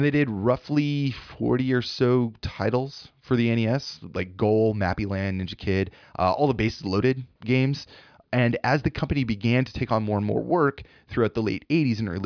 they did roughly 40 or so titles for the NES, like Goal, Mappy Land, Ninja Kid, uh, all the bases loaded games. And as the company began to take on more and more work throughout the late 80s and early